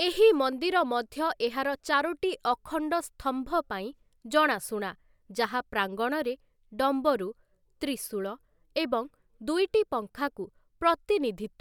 ଏହି ମନ୍ଦିର ମଧ୍ୟ ଏହାର ଚାରୋଟି ଅଖଣ୍ଡ ସ୍ତମ୍ଭ ପାଇଁ ଜଣାଶୁଣା ଯାହା ପ୍ରାଙ୍ଗଣରେ ଡମ୍ବରୁ, ତ୍ରିଶୂଳ ଏବଂ ଦୁଇଟି ପଙ୍ଖାକୁ ପ୍ରତିନିଧିତ୍ୱ